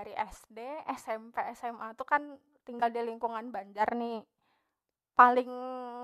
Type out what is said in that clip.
dari sd, smp, sma tu kan tinggal dilingkungan banjar ni paling